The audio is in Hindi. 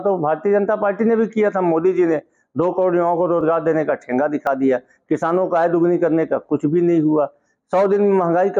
तो भारतीय जनता पार्टी ने भी किया था मोदी जी ने दो करोड़ युवाओं को रोजगार देने का ठेंगा दिखा दिया किसानों का आय दुगनी करने का कुछ भी नहीं हुआ सौ दिन में महंगाई